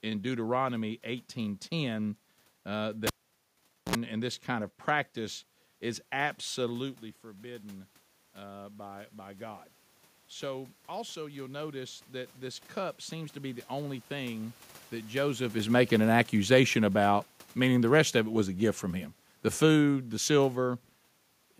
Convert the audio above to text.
in Deuteronomy 18:10 uh, that and this kind of practice is absolutely forbidden uh, by by God. So also you'll notice that this cup seems to be the only thing that Joseph is making an accusation about, meaning the rest of it was a gift from him. The food, the silver,